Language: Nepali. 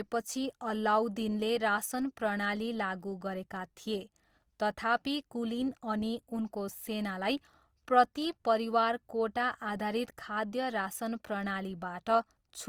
गएपछि अलाउद्दिनले रासन प्रणाली लागु गरेका थिए, तथापि, कुलीन अनि उनको सेनालाई प्रति परिवार कोटा आधारित खाद्य रासन प्रणालीबाट